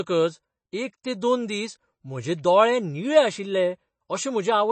एक ते दोन दीस म्हजे दोळे निळे आशिल्ले अशें म्हजे आवयन